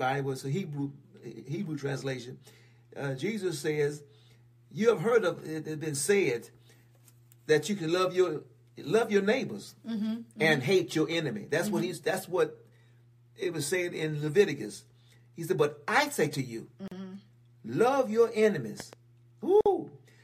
Bible. It's a Hebrew Hebrew translation. Jesus says, "You have heard of it. has been said that you can love your love your neighbors mm-hmm, mm-hmm. and hate your enemy." That's mm-hmm. what he's. That's what it was said in Leviticus. He said, "But I say to you." Mm-hmm. Love your enemies. Woo!